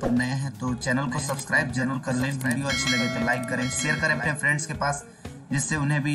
पर नए हैं तो चैनल को सब्सक्राइब जरूर कर लें वीडियो अच्छी लगे तो लाइक करें शेयर करें अपने फ्रेंड्स के पास जिससे उन्हें भी